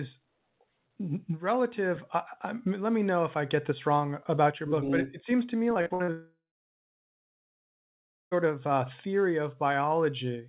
relative. I, I, let me know if I get this wrong about your book, mm-hmm. but it, it, seems to me like one of the sort of uh, theory of biology